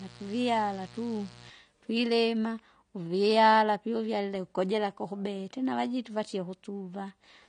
tuvyala tuu!, twilima, uvyala pyu uvyalile kojelaka ukubeta ineavajitu vatie ukutsuva,